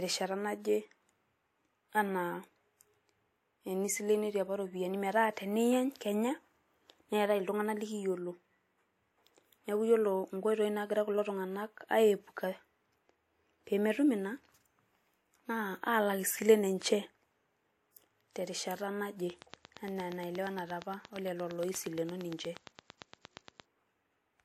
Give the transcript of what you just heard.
terishata naje enaa enisilenoyie apa irropiyiani. Metaa teniyany kenya neeta iltung`anak likiyiolo. Niaku ore nkoitoi naagira kulo tung`anak ae puka pee metum ina naa alak isilen enche terishata naje enaa enaelewanate apa o lelo oisileno ninche.